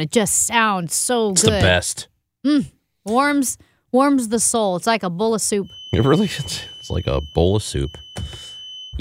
It just sounds so it's good. It's the best. Mm, warms warms the soul. It's like a bowl of soup. It really It's like a bowl of soup.